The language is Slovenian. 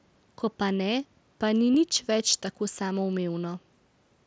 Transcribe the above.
Ko pa ne, pa ni nič več tako samoumevno.